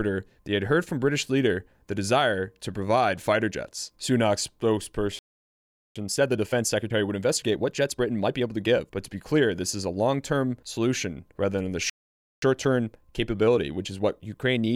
they had heard from British leader the desire to provide fighter jets. Sunak's spokesperson said the defense secretary would investigate what jets Britain might be able to give, but to be clear, this is a long-term solution rather than the short-term capability, which is what Ukraine